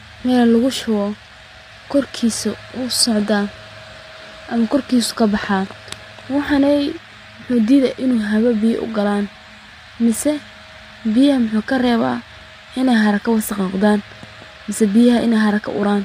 meel lagu shubo, kor kiisa ayuu kabaxaan, hawada ayuu kareeba biyaha, mise inaan wasaq noqdaan, mise inaay uraan.